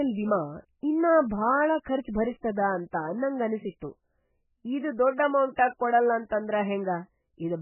ವಿಮಾ ಇನ್ನಾ ಭಾಳ ಖರ್ಚ್‌ ಭರಿಸ್ತದ ಅಂತ ನಂಗನಸಿತ್ತು. ಇದ್‌ ದೊಡ್‌ ಅಮೌಂಟ ಕೊಡಲ್ಲಂತಂದ್ರ ಹೆಂಗ, ಇದ್‌